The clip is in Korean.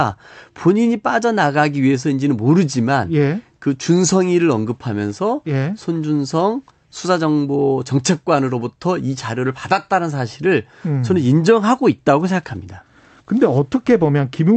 본인이 빠져나가기 위해서인지는 모르지만 예. 그 준성이를 언급하면서 예. 손준성 수사정보 정책관으로부터 이 자료를 받았다는 사실을 음. 저는 인정하고 있다고 생각합니다. 근데 어떻게 보면 김웅